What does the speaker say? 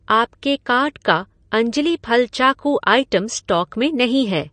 आपके कार्ट का अंजली फल चाकू आइटम स्टॉक में नहीं है